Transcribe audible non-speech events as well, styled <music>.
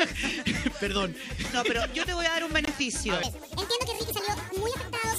<laughs> <laughs> Perdón. No, pero yo te voy a dar un beneficio. Entiendo que Ricky salió muy afectado,